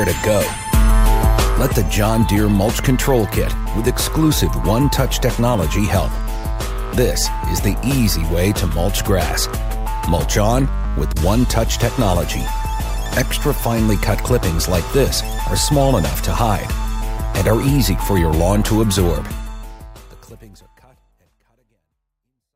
to go. Let the John Deere Mulch Control Kit with exclusive one touch technology help. This is the easy way to mulch grass. Mulch on with one touch technology extra finely cut clippings like this are small enough to hide and are easy for your lawn to absorb. The clippings are cut and cut again inside